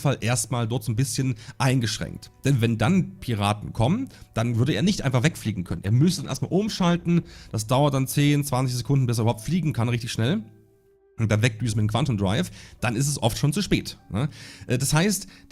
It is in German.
Fall erstmal dort so ein bisschen eingeschränkt. Denn wenn dann Piraten kommen, dann würde er nicht einfach wegfliegen können. Er müsste dann erstmal umschalten. Das dauert dann 10, 20 Sekunden, bis er überhaupt fliegen kann, richtig schnell da wegdüsen mit dem Quantum Drive, dann ist es oft schon zu spät. Ne? Äh, das heißt,